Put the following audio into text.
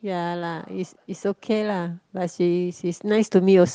ya lah it's it's okay lah but she's she's nice to me also